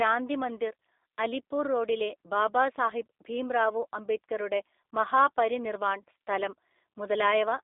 ക്രാന്തിമന്ദിര്‍, അലിപ്പൂര്‍ റോഡിലെ ബാബാസാഹിബ് ഭീംറാവുഅംബേദ്ക്കറുടെ മഹാപരിനിര്‍വാണ്‍ സ്ഥലം മുതലായവ